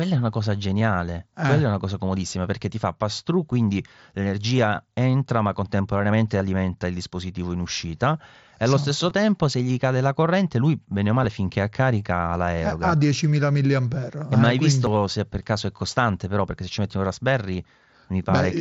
quella è una cosa geniale, eh. quella è una cosa comodissima perché ti fa pass through, quindi l'energia entra ma contemporaneamente alimenta il dispositivo in uscita e allo esatto. stesso tempo se gli cade la corrente lui bene o male finché a carica la eh, eroga. Eh, a 10.000 mAh. Eh, ma hai quindi... visto se per caso è costante però perché se ci metti un Raspberry mi pare Beh,